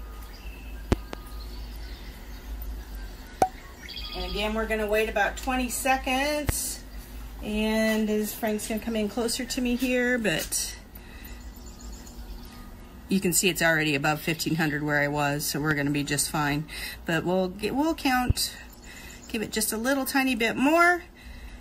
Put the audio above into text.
And again, we're gonna wait about 20 seconds. And is Frank's gonna come in closer to me here, but you can see it's already above 1500 where I was, so we're gonna be just fine. But we'll get, we'll count, give it just a little tiny bit more